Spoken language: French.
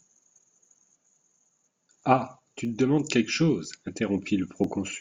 Ah ! tu demandes quelque chose ? interrompit le proconsul.